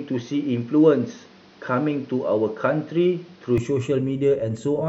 to see influence coming to our country through social media and so